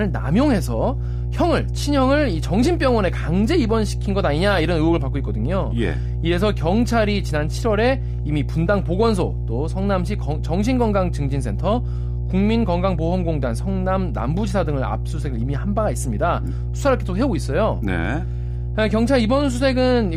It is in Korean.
남용해서 형을 친형을 이 정신병원에 강제 입원시킨 것 아니냐 이런 의혹을 받고 있거든요. 예. 이래서 경찰이 지난 7월에 이미 분당 보건소 또 성남시 정신건강증진센터 국민건강보험공단 성남 남부지사 등을 압수수색을 이미 한 바가 있습니다. 음. 수사를 계속 해오고 있어요. 네. 아, 경찰 이번 수색은